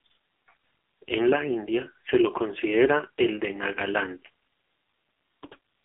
En la India se lo considera el de Nagaland.